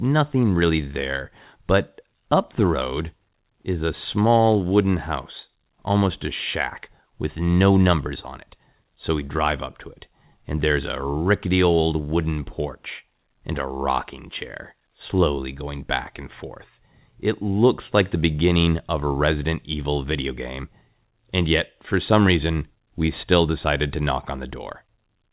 nothing really there. But up the road is a small wooden house, almost a shack, with no numbers on it. So we drive up to it, and there's a rickety old wooden porch and a rocking chair, slowly going back and forth. It looks like the beginning of a Resident Evil video game, and yet, for some reason, we still decided to knock on the door.